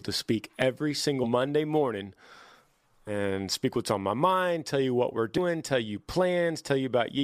to speak every single Monday morning and speak what's on my mind, tell you what we're doing, tell you plans, tell you about Yee